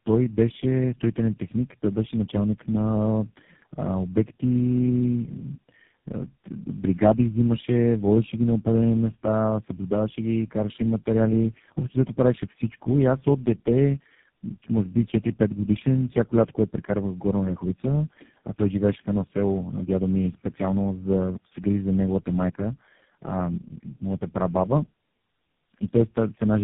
той беше строителен техник, той беше началник на а, обекти, а, бригади взимаше, водеше ги на определени места, съблюдаваше ги, караше материали, общо взето правеше всичко и аз от дете може би 4-5 годишен, всяко лято, което прекарвах в Горна Ряховица, а той живееше в едно село, а дядо ми специално, за да се грижи за неговата майка, а, моята прабаба. И той се нажи